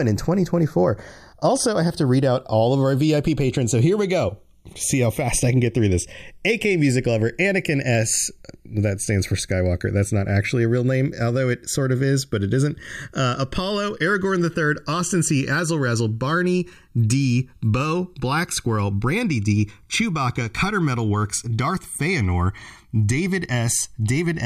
in 2024. Also, I have to read out all of our VIP patrons. So here we go see how fast I can get through this. AK Music Lover, Anakin S. That stands for Skywalker. That's not actually a real name, although it sort of is, but it isn't. Uh, Apollo, Aragorn III, Austin C., Azzle Razzle, Barney D., Bo, Black Squirrel, Brandy D., Chewbacca, Cutter Metal Works, Darth Feanor, David S., David